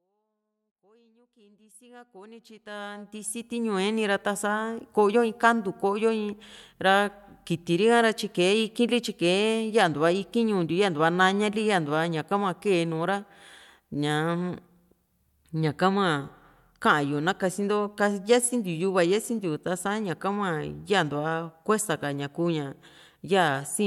kò´o ko iñu kii ntisi ha´ko ni tyi ta ntisi ti ñuu´e ni ra ta´sa koo yo kantu koyoo in ra kiti ri´a ra tyika iki´nli tyikae yantua iki ñuu ntiu yantua naña li yantua ñaka hua kee nuu ra ñaa-m ñaka hua ka´yu na kasinto yasintiu yuva yasintiu ta´sa ñaka hua yantua kuesa ka ña kuu ña yaa